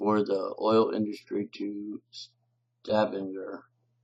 for the oil industry to Stavanger.